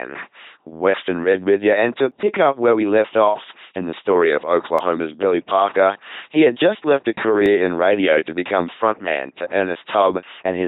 Western Red with you, and to pick up where we left off in the story of Oklahoma's Billy Parker, he had just left a career in radio to become frontman to Ernest Tubb and his